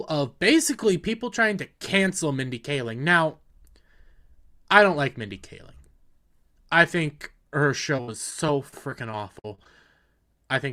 of basically people trying to cancel Mindy Kaling. Now, I don't like Mindy Kaling. I think her show was so freaking awful. I think